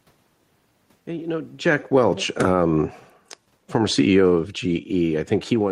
Hey, you know, Jack Welch, um, former CEO of GE, I think he once